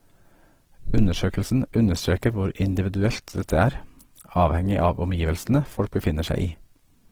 Undersøkelsen understreker hvor individuelt dette er, avhengig av omgivelsene folk befinner seg i.